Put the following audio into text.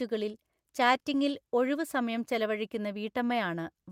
സൈറ്റുകളിൽ ചാറ്റിംഗിൽ ഒഴിവു സമയം ചെലവഴിക്കുന്ന വീട്ടമ്മയാണ്